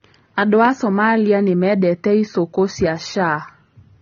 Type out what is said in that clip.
Andũ a Somalia nĩ mendete icukũ cia shaah.